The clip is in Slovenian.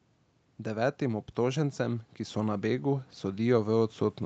Devetim obtožencem, ki so na begu, sodijo v odsotnosti.